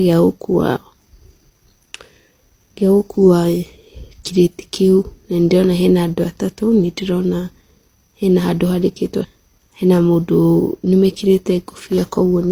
gĩa gũkuua kirĩti kĩu. Na nĩndĩrona harĩ na andũ atatũ, nĩndĩrona hena handũ handĩkĩtwo hena mũndũ, nĩmekĩrĩte ngũbia, koguo nĩ